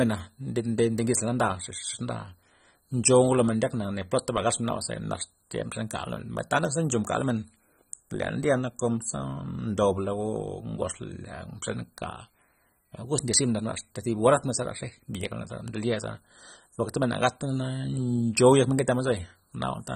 temena' nde- nde tengisla na nda xex nda ncho'u lomen ndiakna ne pota gatmen naba ze nax tya ze mxen kala, mbay ta naka nchom ka lomen len ndya konza ndobla o ngosla lea mxen mka naguz ndyez ximen na asta zi hora gazmen zera mbi yekla zera mdolya za por iz men nagata naba na ncho'u yekmen nketem ze bay, jwa'nta